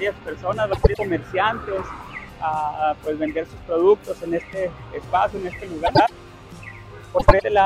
varias personas, varios comerciantes a pues, vender sus productos en este espacio, en este lugar. Por este lado,